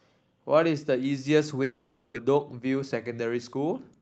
what is the easiest way Bedok View Secondary School